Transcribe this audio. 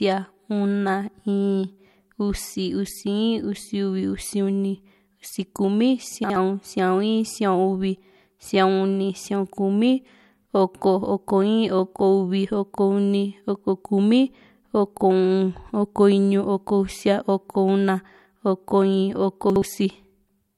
una, íín, usi, usi in, usi uvi, usi uni, usi kumi, sia´un, sia´un in, sia´un uvi, sia´un uni, sia´un kumi, oko, oko in, oko uvi, oko uni, oko kumi, oko u´un, oko iñu, oko usia, oko una, oko íín, oko usi